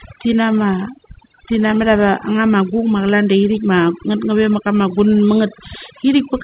tina ma achama guing ma chlan daeik ma nget ngve met kama glingmit mitnget ithik